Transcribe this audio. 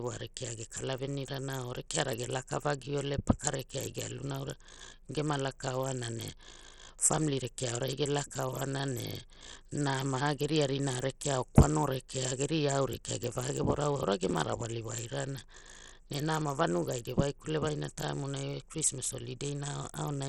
rekea ge kala venirana or rekeara ge laka vagi ole paka rekeai ge aluna aura gema laka oana ne famili rekea aorai ge laka oana ne na ma geria rina rekea or kwana rekea geria au rekea ge vagevo rao gema rawali wai rara ne nama vanugai ge waikule wai na taimu nai nai krismas holiday na aonai